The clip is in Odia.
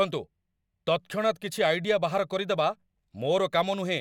ଦେଖନ୍ତୁ, ତତ୍‌କ୍ଷଣାତ୍ କିଛି ଆଇଡ଼ିଆ ବାହାର କରିଦେବା ମୋର କାମ ନୁହେଁ।